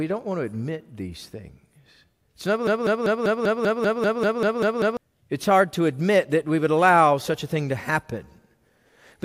don't want to admit these things. It's another one It's hard to admit that we would allow such a thing to happen. But